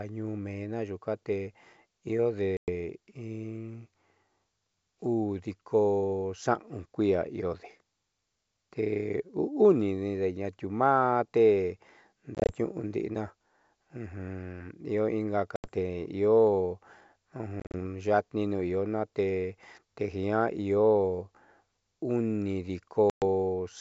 ñuun meenna yuunka te i'iode in u'udiko sa'au kui'ia i'iode te uu uninidee ñaatiuu maa te ndatniu'u ndi'ina io ingakate io ya'atnii nuun i'iona te tejiaa i'io uni diko